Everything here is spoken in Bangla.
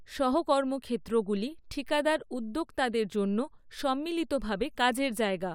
সহ কর্মক্ষেত্রগুলি ঠিকাদার উদ্যোক্তাদের জন্য সম্মিলিতভাবে কাজের জায়গা।